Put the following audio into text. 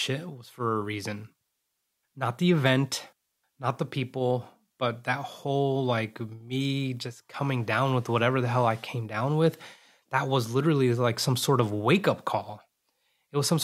shit was for a reason. Not the event, not the people, but that whole like me just coming down with whatever the hell I came down with, that was literally like some sort of wake up call. It was some